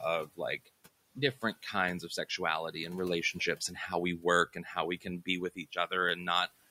of like different kinds of sexuality and relationships and how we work and how we can be with each other and not